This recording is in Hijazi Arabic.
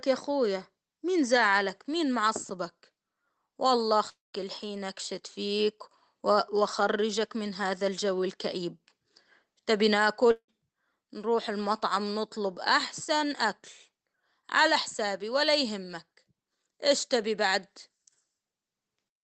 يا أخويا مين زعلك؟ مين معصبك؟ والله أخدك الحين أكشت فيك وأ-أخرجك من هذا الجو الكئيب، تبي ناكل؟ نروح المطعم نطلب أحسن أكل، على حسابي ولا يهمك، إيش تبي بعد